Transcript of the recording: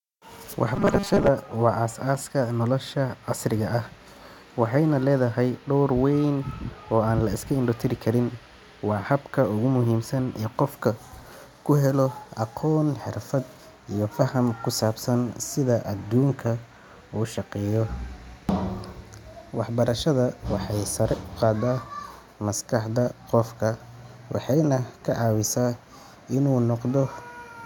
Waxbarashadu waa aasaaska nolosha casriga ah, waxayna leedahay door weyn oo aan la iska indho tiri karin. Waa habka ugu muhiimsan ee qofku ku helo aqoon, xirfad, iyo faham ku saabsan sida adduunku u shaqeeyo. Waxbarashadu waxay sare u qaadaa maskaxda qofka, waxayna ka caawisaa inuu noqdo